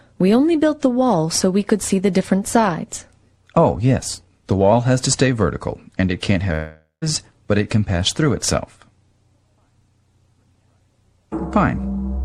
We only built the wall so we could see the different sides. Oh, yes. The wall has to stay vertical, and it can't have creases, but it can pass through itself. Fine.